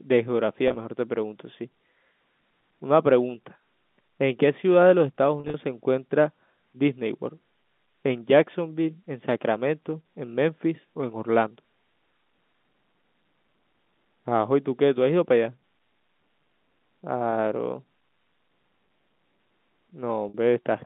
de geografía, mejor te pregunto, sí. Una pregunta. ¿En qué ciudad de los Estados Unidos se encuentra Disney World? ¿En Jacksonville, en Sacramento, en Memphis o en Orlando? Ajo, ¿y tú qué? ¿Tú has ido para allá? Claro. No, hombre, estás